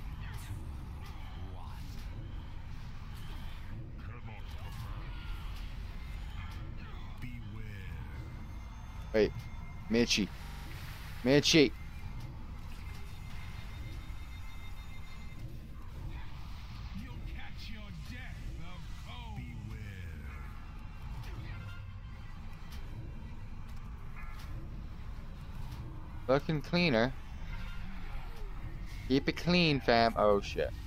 Wait, Mitchie. Mitchie. Looking cleaner. Keep it clean, fam. Oh, shit.